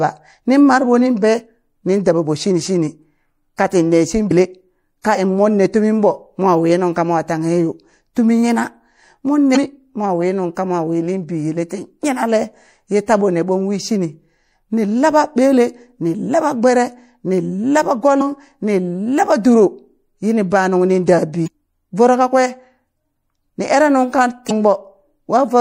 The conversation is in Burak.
nin marɓo nin be nin dababo shini shini katin neshi biyele ka inmon ne tuminmo mo wi nungka mo tanghe yo tumi yina mon ne tumi mo wi nungka mo wilin biyele ti nyinale ye taɓo ne ɓon wishini ni laɓa ɓele ni laɓa gbere ni laɓa gonglong ni laɓa duro, yini ba nungnin da bi voro kakwe ni ere nunka nungɓo wa voro